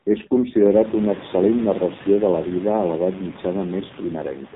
És considerat una excel·lent narració de la vida a l'edat mitjana més primerenca.